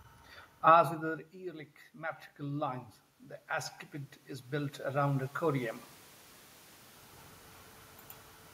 As with other Aeolic metrical lines, the asclepiad is built around a choriamb.